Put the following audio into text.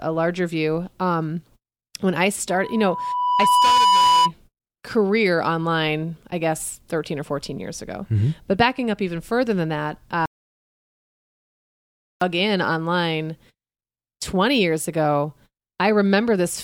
a larger view, um, when I start, you know, I started my career online, I guess 13 or 14 years ago. Mm-hmm. But backing up even further than that, um, dug in online 20 years ago, I remember this